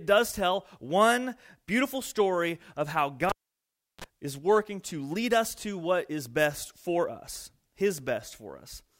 does tell one beautiful story of how God is working to lead us to what is best for us, His best for us.